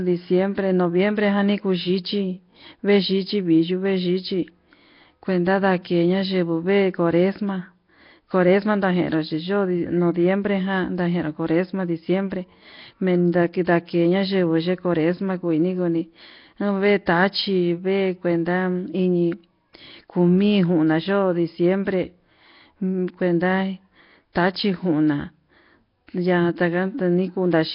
noviembre diciembre kuxhichi vexhichi yii yuvexhichi kuenta ndakeña yuu yevo'o vee cuaresma, cuaresma yuyeduu xhido'o noviembre jan ndakenuu cuaresma diciembre vendi dakeña ke'e vaxhi cuaresma kuii niguni nuu vee tachí ivee kuenta iñi umi juna yo'ó diciembre kuenta tachi nguna yatakan nduni kunaxhichi